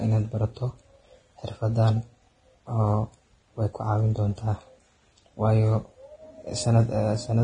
inaad barato xirfadaan oo waay ku cawin doonta, waayo